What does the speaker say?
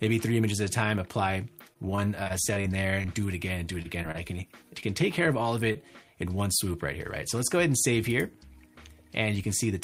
maybe three images at a time, apply one uh, setting there and do it again and do it again, right? I can, it can take care of all of it in one swoop right here, right? So let's go ahead and save here. And you can see the